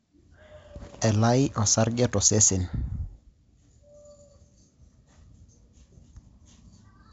Elai osarge tosesen